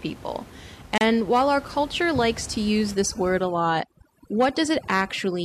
people. And while our culture likes to use this word a lot, what does it actually